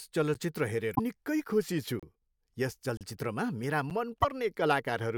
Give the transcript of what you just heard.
चलचित्र हेरेर निकै खुसी छु। यस चलचित्रमा मेरा मनपर्ने कलाकारहरू